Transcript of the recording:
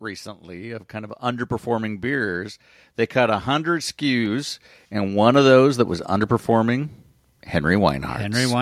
recently of kind of underperforming beers, they cut 100 SKUs, and one of those that was underperforming, Henry Weinhard's. Henry